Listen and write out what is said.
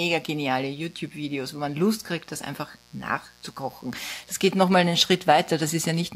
geniale YouTube-Videos, wo man Lust kriegt, das einfach nachzukochen. Das geht nochmal einen Schritt weiter. Das ist ja nicht